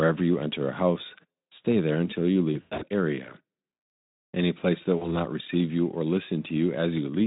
Wherever you enter a house, stay there until you leave that area. Any place that not receive you or listen to you as you leave